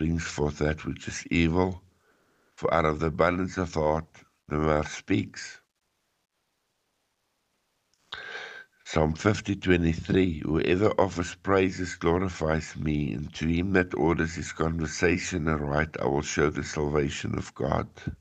brings forth that which is evil, for out of the abundance of the heart the mouth speaks. Psalm 50:23 Whoever offers praises glorifies me and to him that orders his conversation aright I will show the salvation of God.